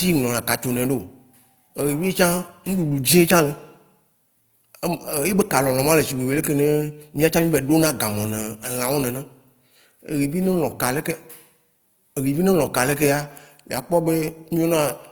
be lɔ̃na ka tsonɛ ɖo? eyevi tsã, nuɖuɖu dzi etsã le. Ye be kalɔ̃lɔ̃ ma, ele shigbe ɖeke miatsã mi va yi ɖona gamɔ̃ ne elãwo nene. Eyevi ne elɔ̃ka leke eyevi ne elɔ̃ka ɖekea, a kpɔ be, o yɔna